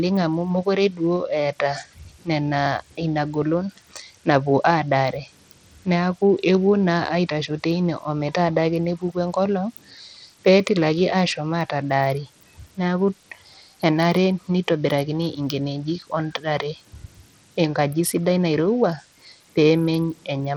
oleng' mekure duo eata Nena, Ina golon napuo aadare, neaku epuo naa aitashe ake teine ometaa nepuku enkolong' pee etilaki ashom atadaari, neaku enare neitobirakini inkinejik o intare enkaji sidai nairouwa peemenyamalu.